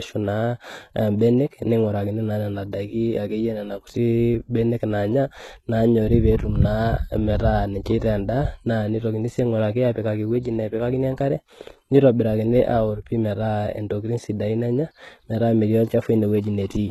ashu naa imbenek ning'urakini naa nena daiki akeyie nana kuti benek nanya nanyori petum naa metaa ninche itaa endaa naa nitokini sii aing'uraki apikaki ewueji nepikakini enkare neitobirakini aorr pii metaa intokitin sidain enya metaa metii olchafu enewueji netii